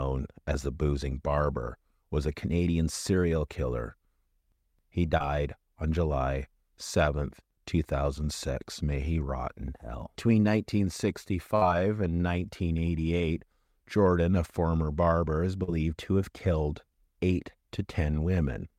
known as the boozing barber, was a Canadian serial killer. He died on July 7th, 2006. May he rot in hell. Between 1965 and 1988, Jordan, a former barber, is believed to have killed eight to ten women.